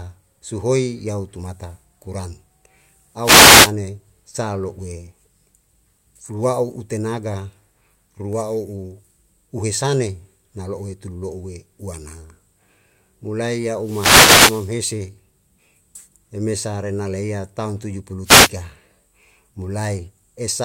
suhoi yau tumata kuran au pa'atane sa lo'ue luwa'u u tenaga luwa'u u uhesane nalo'ue tulo lo'ue uana, mulai ya'u mahina roa ma u hese e mesa rena leia tahun tuju puluh tiga mulai esa'a